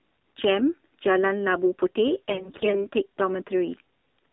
Jem Jalan Labu Puteh and Kian Teck Dormitory